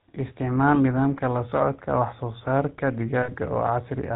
Isticmaal nidaamka la socodka wax-soo-saarka digaaga oo casri